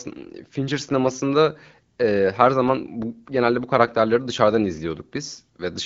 aslında Fincher sinemasında e, her zaman bu, genelde bu karakterleri dışarıdan izliyorduk biz ve